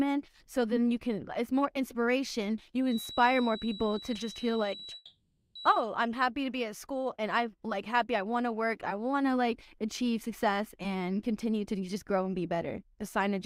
in. So then you can it's more inspiration. You inspire more people to just feel like, oh, I'm happy to be at school and I like happy I wanna work, I wanna like achieve success and continue to just grow and be better. The signage